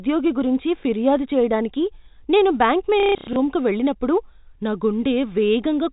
ఉద్యోగి గురించి ఫిర్యాదు చేయడానికి నేను బ్యాంక్ మేనేజర్ రూంకు వెళ్ళినప్పుడు నా గుండె వేగంగా